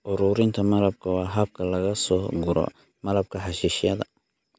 Uruurinta malabka waa habka laga soo guro malabka xashiishyada.